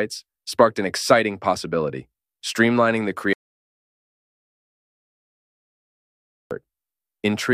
sparked an exciting possibility, streamlining the creation effort. Intrigued,